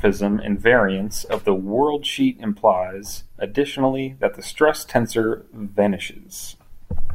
invariance of the worldsheet implies additionally that the stress tensor vanishes.